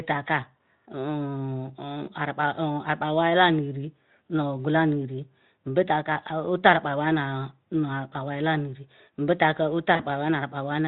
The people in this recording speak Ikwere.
ka Hmmm Arukpa Arukpa Iwaibla-nu-Irin nu-ogwula-nu-Irin bita kam kpam otu rukpai Iwai nu-akpa Iwaila nu-Irin bita kam otu rukpa Iwai nu-rukpa Iwai la